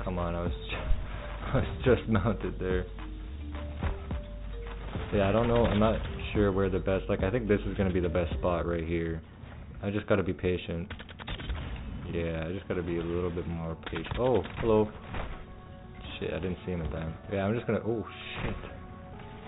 come on, I was, I was just mounted there. Yeah, I don't know. I'm not sure where the best... Like, I think this is going to be the best spot right here. I just got to be patient. Yeah, I just got to be a little bit more patient. Oh, hello. Shit, I didn't see him in time. Yeah, I'm just going to... Oh, shit.